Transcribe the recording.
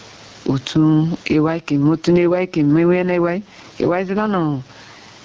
otu iwai kem iwai kem nne wiyala iwai iwai zila